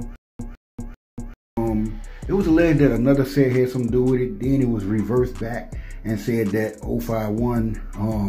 Um, it was alleged that another set had something to do with it. Then it was reversed back and said that 051 um,